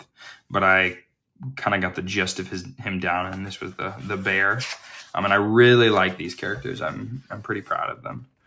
but I kind of got the gist of his him down, and this was the the bear. Um, and I really like these characters. I'm I'm pretty proud of them.